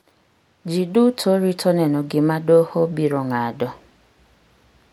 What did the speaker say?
Ji duto rito neno gima doho biro ng'ado.